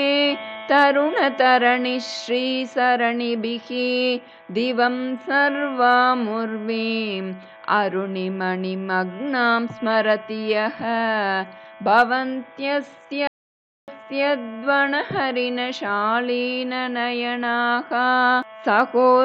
तरुणतरणि श्रीसरणिभिः दिवं सर्वामुर्वीम् अरुणिमणिमग्नां स्मरतियः स्मरति यः भवन्त्यस्यत्रस्य द्वणहरिणशालीननयनाः स